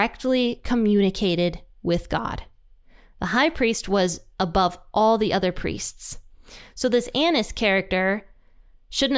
directly communicated with God. The high priest was above all the other priests. So this Annas character shouldn't